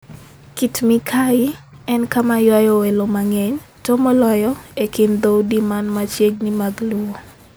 Kit-Mikayi en kama ywayo welo mang'eny, to moloyo e kind dhoudi man machiegni mag Luo.